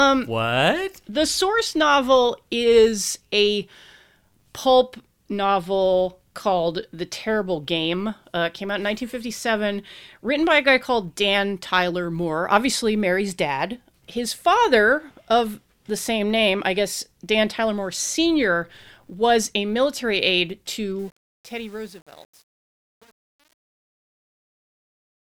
Um, what? The source novel is a pulp novel called The Terrible Game. Uh, came out in 1957, written by a guy called Dan Tyler Moore, obviously Mary's dad. His father, of the same name, I guess Dan Tyler Moore Sr. was a military aide to Teddy Roosevelt, was a sparring partner of Teddy Roosevelt, and